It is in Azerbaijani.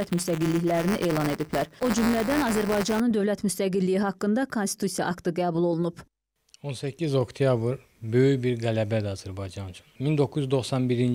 müstəqilliklərini elan ediblər. O cümlədən Azərbaycanın dövlət müstəqilliyi haqqında konstitusiya aktı qəbul olunub. 18 oktyabr böyük bir qələbədir Azərbaycan üçün. 1991-ci